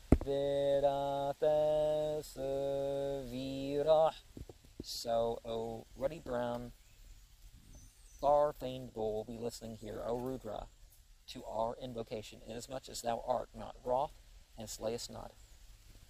Virate Sevirah. So, O ruddy brown, far famed bull, be listening here, O Rudra, to our invocation, inasmuch as thou art not wroth and slayest not.